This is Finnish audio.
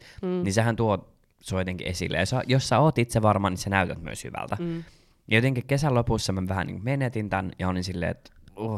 mm. niin sehän tuo sua jotenkin esille. Ja jos sä oot itse varma, niin sä näytät myös hyvältä. Mm. Ja jotenkin kesän lopussa mä vähän niin menetin tämän ja olin silleen, että uh,